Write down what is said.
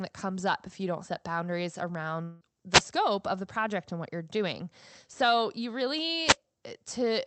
that comes up if you don't set boundaries around the scope of the project and what you're doing so you really to